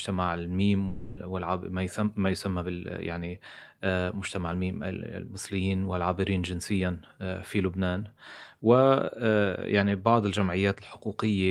مجتمع الميم والعاب ما يسمى ما يسمى بال يعني مجتمع الميم المصريين والعابرين جنسيا في لبنان و يعني بعض الجمعيات الحقوقيه